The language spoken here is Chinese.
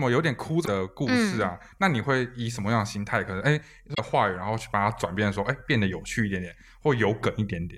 么有点枯的故事啊，那你会以什么样的心态，可能哎，话语，然后去把它转变说哎变得有趣一点点，或有梗一点点。